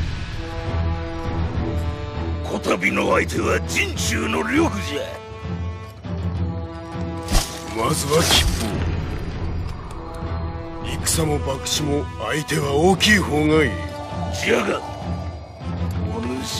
こたびの相手は陣中の呂布じゃまずは切符戦も爆死も相手は大きい方がいいじゃがお主